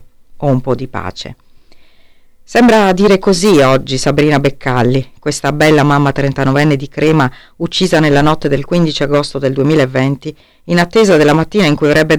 ho un po' di pace. Sembra dire così oggi Sabrina Beccalli, questa bella mamma 39enne di Crema uccisa nella notte del 15 agosto del 2020 in attesa della mattina in cui avrebbe